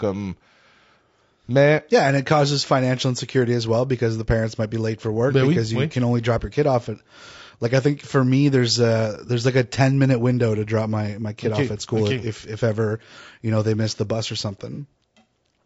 comme. Mais yeah, and it causes financial insecurity as well because the parents might be late for work ben because you can only drop your kid off at like I think for me there's a there's like a 10 minute window to drop my my kid okay. off at school okay. if if ever you know they miss the bus or something